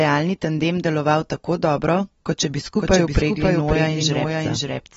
idealni tandem deloval tako dobro, kot če bi skupaj vpregli noja in žrebca.